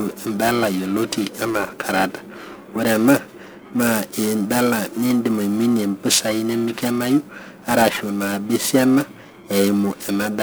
endala yioloti anaa karata ore ena naa endala nindim aiminie impisai nemikenayu arashu inaba esiana eimu ena